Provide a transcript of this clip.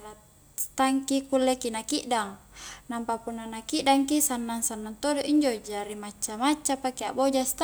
salastangki kulleki na kiddang, nampa punna na kiddang ki sannang-sannang todo injo, jari macca-macca paki akboja